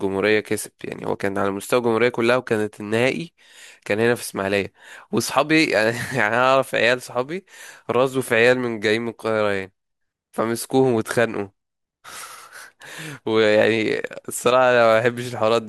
كسب يعني هو كان على مستوى الجمهورية كلها وكانت النهائي كان هنا في اسماعيلية وصحابي يعني انا اعرف عيال صحابي رازوا في عيال من جايين من القاهرة يعني فمسكوهم واتخانقوا ويعني الصراحة انا ما بحبش الحوارات دي